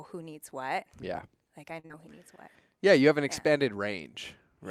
who needs what. Yeah. Like I know who needs what. Yeah, you have an expanded range,